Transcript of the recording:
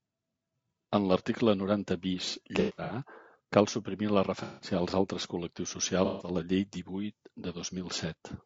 En l'article noranta bis, lletra a, cal suprimir la referència als altres col·lectius socials de la Llei divuit de dos mil set.